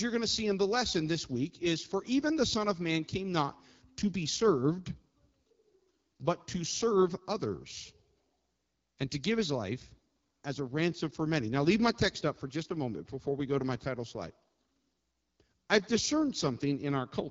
you're going to see in the lesson this week is For even the Son of Man came not to be served, but to serve others, and to give his life as a ransom for many. Now, leave my text up for just a moment before we go to my title slide. I've discerned something in our culture.